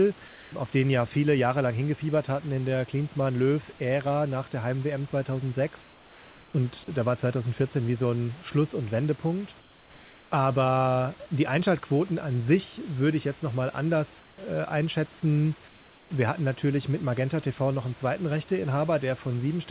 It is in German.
auf den ja viele Jahre lang hingefiebert hatten in der Klinsmann-Löw-Ära nach der Heim-WM 2006. Und da war 2014 wie so ein Schluss- und Wendepunkt. Aber die Einschaltquoten an sich würde ich jetzt nochmal anders äh, einschätzen. Wir hatten natürlich mit Magenta TV noch einen zweiten Rechteinhaber, der von siebenstelligen